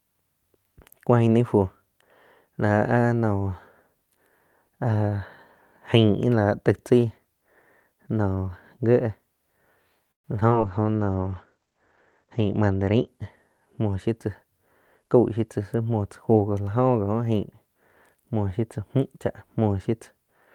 Cuaig ni fu lá áh nou áh ain la taig tzai noh gié la oh ji óh noh ain mandarain muoh shiu tzá cau shiu tzá tsi muoh tza jugo la oh gí oh aing muoh shiu tzá mjú muohshiu tzá mu cháh muohh shiu